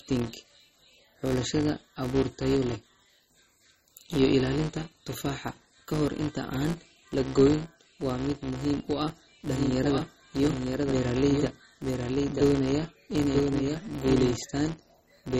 xulashada abuur tayo leh, iyo ilaalinta tufaaxa ka hor inta aan la goyn waa mid muhiim u ah dhalinyarada iyo beeraleyda doonaya inay ku guuleystaan beeraleyda